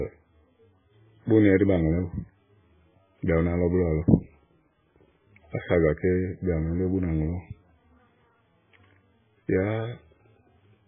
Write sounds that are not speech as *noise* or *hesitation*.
*hesitation* búni ɛɖí ba ŋlɛ̀ówò. bìà u na lɔ iblɔ àlɔ, ása gàké bìà u ne líéwu bú na ŋlɛ̀ówò, yá